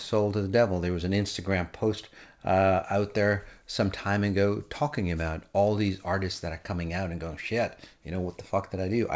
soul to the devil. There was an Instagram post uh, out there some time ago talking about all these artists that are coming out and going, shit, you know, what the fuck did I do? I